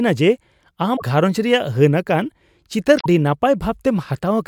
ᱮᱱᱟ ᱡᱮ ᱟᱢ ᱜᱷᱟᱨᱚᱸᱡᱽ ᱨᱮᱭᱟᱜ ᱦᱟᱹᱱ ᱟᱠᱟᱱ ᱪᱤᱛᱟᱹᱨ ᱟᱹᱰᱤ ᱱᱟᱯᱟᱭ ᱵᱷᱟᱵ ᱛᱮᱢ ᱦᱟᱛᱟᱣ